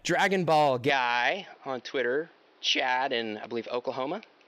Dragon Ball guy on Twitter, Chad in, I believe, Oklahoma.